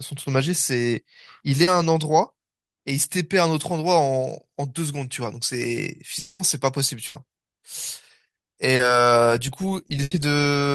son tour de magie, c'est il est à un endroit et il se TP à un autre endroit en, en deux secondes, tu vois. Donc c'est physiquement, c'est pas possible, tu vois. Et euh, du coup, il essaie de